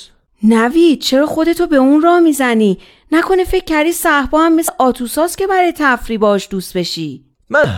نوید چرا خودتو به اون را میزنی؟ نکنه فکر کردی صحبا هم مثل آتوساس که برای تفری باش دوست بشی من